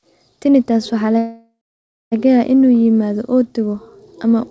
Tinnitus waxaa laga yaabaa inuu yimaado oo tago, ama